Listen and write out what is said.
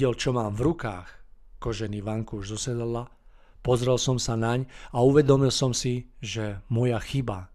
videl, čo mám v rukách, kožený vanku už zosedala, pozrel som sa naň a uvedomil som si, že moja chyba